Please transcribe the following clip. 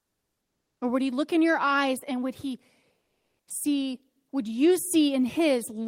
Or would he look in your eyes and would he see, would you see in his